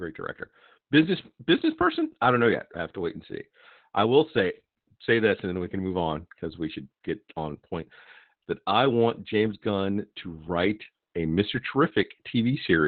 great director, business business person. I don't know yet. I have to wait and see. I will say say this, and then we can move on because we should get on point. That I want James Gunn to write a Mister Terrific TV series.